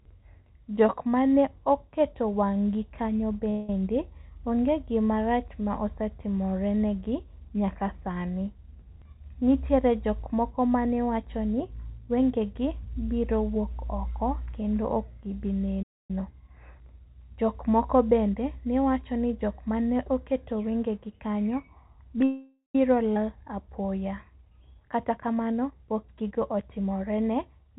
jok mane oketo wang'gi kanyo bende, onge gimarach ma osetimore negi nyaka sani. Nitiere jok moko mane wacho ni wengegi biro wuok oko kendo ok gi bi neno. Jok moko bende ne wacho ni jok mane oketo wengegi kanyo biro lal apoya, kata kamano pok gigo otimorene